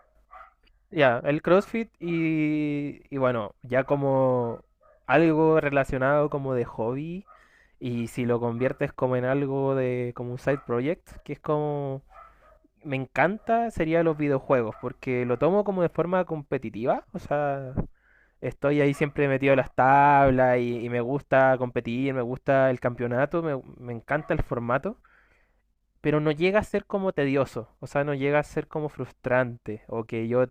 Ya, el CrossFit y, y bueno, ya como algo relacionado como de hobby y si lo conviertes como en algo de como un side project, que es como me encanta, sería los videojuegos, porque lo tomo como de forma competitiva, o sea, estoy ahí siempre metido en las tablas y, y me gusta competir, me gusta el campeonato, me, me encanta el formato pero no llega a ser como tedioso, o sea, no llega a ser como frustrante o que yo